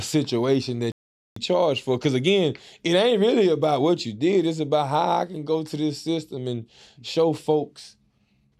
situation that charged for. Because again, it ain't really about what you did. It's about how I can go to this system and show folks